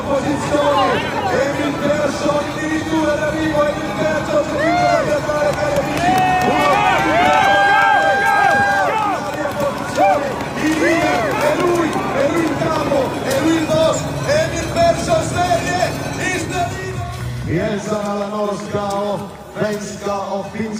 Emil Persson Emil Persson Riesala norskao, venskao,